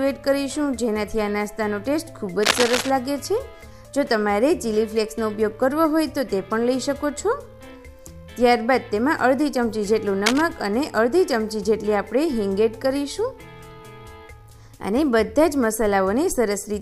add કરીશું જેનાથી આ નાસ્તાનો ટેસ્ટ ખૂબ જ સરસ લાગે છે જો તમારે ચીલી ફ્લેક્સનો ઉપયોગ કરવો હોય તો તે પણ લઈ શકો છો ત્યારબાદ તેમાં અડધી ચમચી જેટલું નમક અને અડધી ચમચી જેટલી આપણે હિંગેટ કરીશું અને બધા જ મસાલાઓને સરસ રીતે